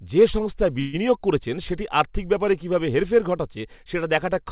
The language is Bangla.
যে সংস্থায় বিনিয়োগ করেছেন, সেটি আর্থিক ব্যাপারে কীভাবে হেরফের ঘটাচ্ছে সেটা দেখাটা